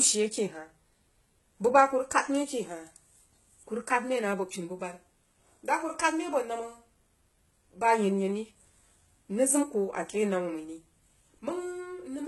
nshe keh hah buba akuh rig khad mai ake hah kah rig kahd mai nah abe buh bari dah kuh rig kahd mai abo bah nammah bah yen yen ri nrig zəm kuh a keh nammah məi ri mang nnem